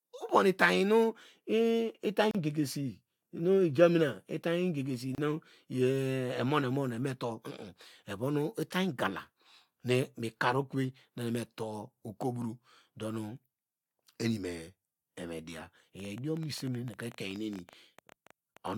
eyon itany nu iyin itany gegesi eyon itany gala nu evome tur okubro nu eni mediya ekenini